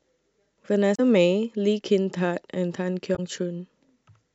Vanessa Mae Lee Kin Tat and Tan Keong Choon